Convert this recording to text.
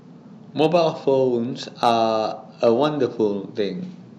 mobile phones are A wonderful things